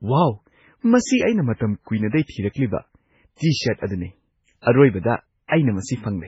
ꯋꯥꯎ! ꯃꯁꯤ ꯑꯩꯅ ꯃꯇꯝ ꯀꯨꯏꯅꯗꯩ ꯊꯤꯔꯛꯂꯤꯕ ꯇꯤ-ꯁꯔꯠ ꯑꯗꯨꯅꯦ꯫ ꯑꯔꯣꯏꯕꯗ, ꯑꯩꯅ ꯃꯁꯤ ꯐꯪꯂꯦ꯫